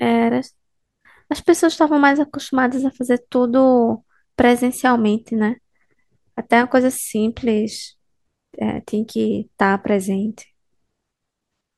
Era. As pessoas estavam mais acostumadas a fazer tudo presencialmente, né? Até uma coisa simples, é, tinha que estar presente.